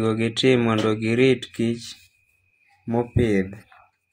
gitim mondo giritkich mopidh.